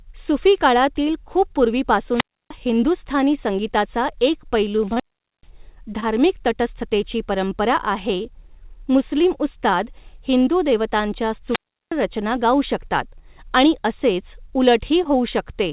सुफी काळातील खूप पुर्वीपासूनचा हिंदुस्थानी संगीताचा एक पैलू धार्मिक तटस्थतेची परंपरा आहेः मुस्लिम उस्ताद हिंदू देवतांच्या रचना गाऊ शकतात आणि असेच उलटही होऊ शकते.